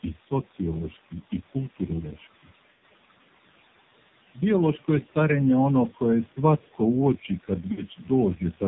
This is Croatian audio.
i sociološki i kulturološki. Biološko je starenje ono koje svatko uoči kad već dođe ta